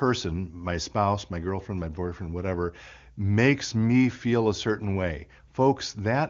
person, my spouse, my girlfriend, my boyfriend, whatever, makes me feel a certain way. Folks, that